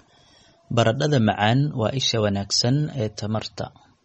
Baradhada macaan waa isha wanaagsan ee tamarta